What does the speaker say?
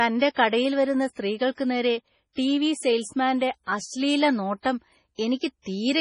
തന്‍റെ കടയിൽ വരുന്ന സ്ത്രീകള്‍ക്ക് നേരെ ടി.വി. സെയിൽസ്മാന്റെ അശ്ലീലനോട്ടം എനിക്ക് തീരേ